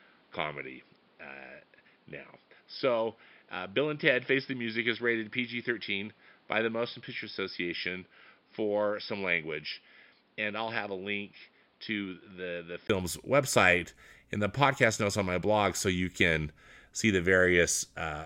comedy uh, now. So, uh, Bill and Ted Face the Music is rated PG 13 by the Motion Picture Association for some language, and I'll have a link to the the film's website in the podcast notes on my blog, so you can see the various uh,